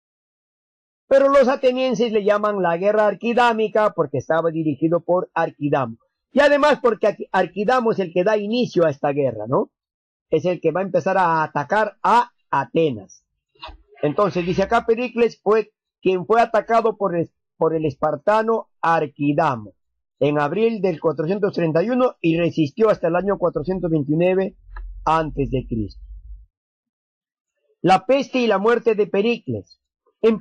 Pericles. Pero los atenienses le llaman la guerra arquidámica porque estaba dirigido por Arquidamo. Y además porque Arquidamo es el que da inicio a esta guerra, ¿no? Es el que va a empezar a atacar a Atenas. Entonces dice acá Pericles fue quien fue atacado por, por el espartano Arquidamo en abril del 431 y resistió hasta el año 429 antes de Cristo. La peste y la muerte de Pericles. En